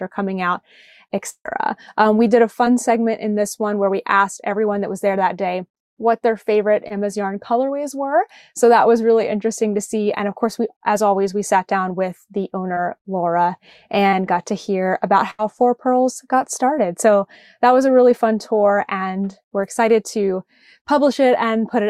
are coming out, etc. Um, we did a fun segment in this one where we asked everyone that was there that day what their favorite Amazon yarn colorways were. So that was really interesting to see. And of course, we, as always, we sat down with the owner, Laura, and got to hear about how Four Purls got started. So that was a really fun tour and we're excited to publish it and put it